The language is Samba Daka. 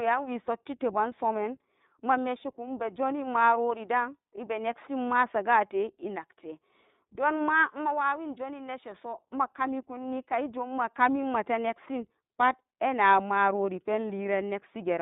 an wi sotti teban somen mameshinkun inbejonin maroride ibe negsin masa gate inagte, donma mawawin joninsheso nakamin kun ni kai jom makamin mate negsin pat ina marori penliran negsi